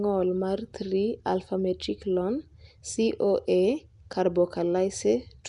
ng’ol mar 3 alfa metilkrotonil CoA karboksilase